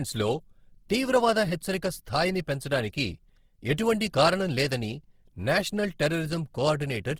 తీవ్రవాద హెచ్చరిక స్థాయిని పెంచడానికి ఎటువంటి కారణం లేదని నేషనల్ టెర్రరిజం కోఆర్డినేటర్